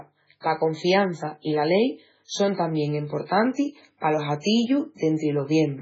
La confiança i la lei son tamién emportantis palos atillus dentri los biembrus...